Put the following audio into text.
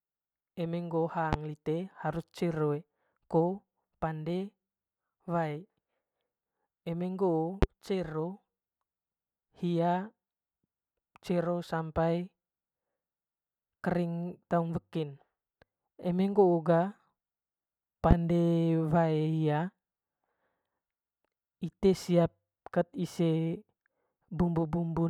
eme hang ngon lite harus cero ko pande wae eme ngoo cero hia cero sampai kering taung wekin eme ngoo ga pande wae hia ite siap ket ise bumbu bumbu